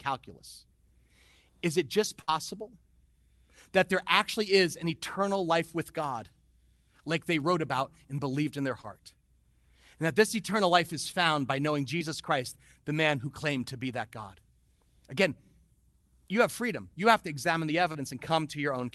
calculus, is it just possible that there actually is an eternal life with God, like they wrote about and believed in their heart? And that this eternal life is found by knowing Jesus Christ, the man who claimed to be that God. Again, you have freedom. You have to examine the evidence and come to your own